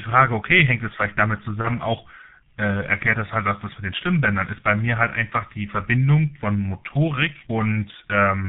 Frage, okay, hängt es vielleicht damit zusammen, auch äh, erklärt das halt auch das mit den Stimmbändern, ist bei mir halt einfach die Verbindung von Motorik und ähm,